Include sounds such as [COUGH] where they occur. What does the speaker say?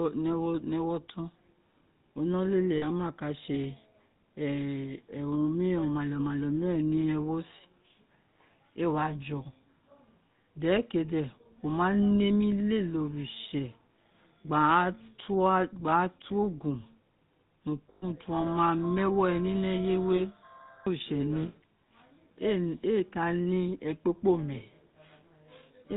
ni ni ewoton wo no lele amakase [HESITATION] urun miren unale unale miren ni ewosin èé wa jo, derekee de wo inane mi lele oritse gba ra to ogun urun urun ti wo ma mu ẹwọ re ni, ni eye [NOISE] da oritse ni éè ku ne ekpikpome